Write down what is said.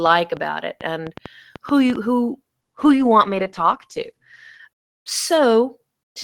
like about it and who you who who you want me to talk to. So